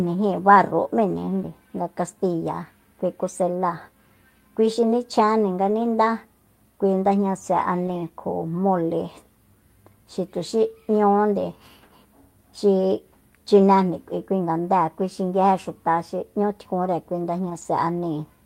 m'íjnijíin barro m'íñande nga castiya kui kuseláa kui xi nichjenjni nga nindá kui ndajñase aníi kjo mole xi tuxi 'ñunde xi chinajni k'ui kui ngandée kui xi nguije xuta xi 'ñu tkunre kui ndajñase aníi